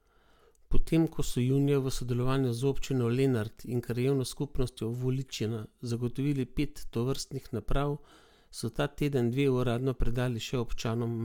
Potem ko so junija v sodelovanju z občino Lenart in krajevno skupnostjo Voličina zagotovili pet tovrstnih naprav, so ta teden dve uradno predali še občanom